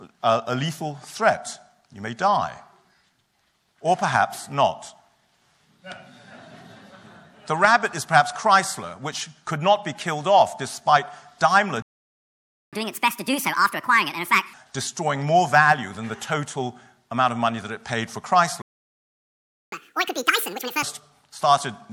uh, a lethal threat. You may die or perhaps not. The rabbit is perhaps Chrysler, which could not be killed off despite Daimler doing its best to do so after acquiring it, and in fact, destroying more value than the total amount of money that it paid for Chrysler. Or it could be Dyson, which when it first started